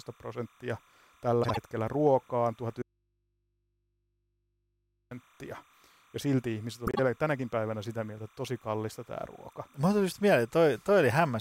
prosenttia tällä hetkellä ruokaan. 1900-luvun prosenttia. Ja silti ihmiset on vielä tänäkin päivänä sitä mieltä, että tosi kallista tämä ruoka. Mä tuli just mieleen, toi, toi oli